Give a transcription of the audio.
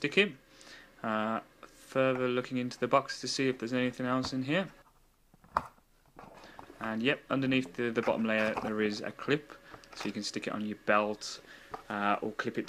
stick it. Uh, further looking into the box to see if there's anything else in here. And yep, underneath the, the bottom layer there is a clip so you can stick it on your belt uh, or clip it